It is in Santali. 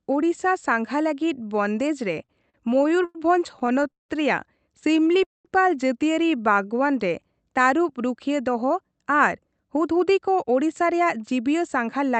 ᱳᱲᱤᱥᱟ ᱥᱟᱸᱜᱷᱟ ᱞᱟᱹᱜᱤᱫ ᱵᱚᱱᱫᱮᱡ ᱨᱮ ᱢᱚᱭᱩᱨᱵᱷᱚᱧᱡ ᱦᱚᱱᱚᱛ ᱨᱮᱭᱟᱜ ᱥᱤᱢᱞᱤᱯᱟᱞ ᱡᱟᱹᱛᱤᱭᱟᱹᱨᱤ ᱵᱟᱜᱽᱣᱟᱱ ᱨᱮ ᱛᱟᱹᱨᱩᱵᱽ ᱨᱩᱠᱷᱤᱭᱟᱹ ᱫᱚᱦᱚ ᱟᱨ ᱦᱩᱫᱽᱦᱩᱫᱤ ᱠᱚ ᱳᱲᱤᱥᱟ ᱨᱮᱭᱟᱜ ᱡᱤᱵᱤᱭᱟᱹ ᱥᱟᱸᱜᱷᱟᱨ